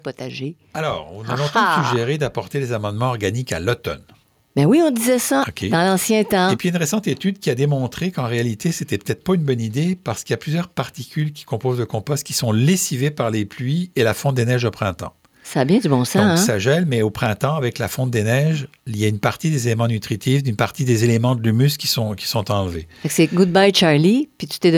potager? Alors, on a longtemps ah! suggéré d'apporter les amendements organiques à l'automne. Mais ben oui, on disait ça dans l'ancien temps. Et puis une récente étude qui a démontré qu'en réalité, c'était peut-être pas une bonne idée parce qu'il y a plusieurs particules qui composent le compost qui sont lessivées par les pluies et la fonte des neiges au printemps. Ça a bien du bon sens. Donc hein? ça gèle, mais au printemps, avec la fonte des neiges, il y a une partie des éléments nutritifs, une partie des éléments de l'humus qui sont, qui sont enlevés. C'est goodbye Charlie, puis tu t'es